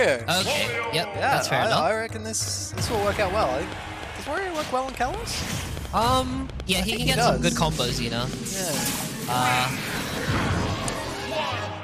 Okay, yep, yeah, that's fair I, enough. I reckon this, this will work out well. I, eh? work well in Kalos? Um, yeah, he can get does. some good combos, you know. Yeah. Uh,